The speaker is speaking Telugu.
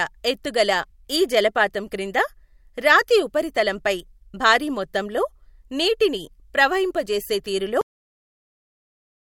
ఎత్తు గల ఈ జలపాతం క్రింద రాతి ఉపరితలంపై భారీ మొత్తంలో నీటిని ప్రవహింపచేసే తీరులో